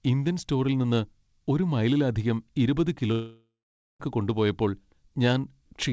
Indian സ്റ്റോറിൽ നിന്ന് ഒരു മൈലിലധികം ഇരുപത് കിലോഗ്രാം കൊണ്ടുപോയപ്പോൾ ഞാൻ